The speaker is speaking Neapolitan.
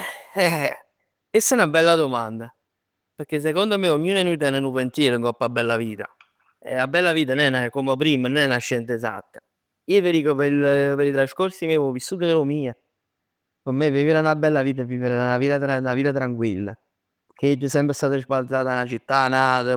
chest è 'na bella domanda, pecchè secondo me ognun 'e nuje ten nu pensier ngopp 'a bella vita. E 'a bella vita nun è, come primm, nun è 'na scienza esatta. Ij t' dic p' 'e trascorsi miei, p' 'o vissut do mij. P' me vivere 'na bella vita è vivere 'na vita tranquill, 'na vita tranquilla. Pecchè ij agg semp stat sbalzat 'a 'na città 'a n'ata.